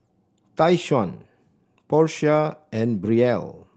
Tyquan Portia and Brielle